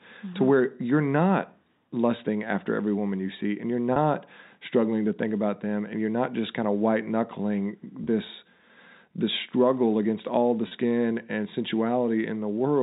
mm-hmm. to where you're not lusting after every woman you see, and you're not struggling to think about them, and you're not just kind of white knuckling this this struggle against all the skin and sensuality in the world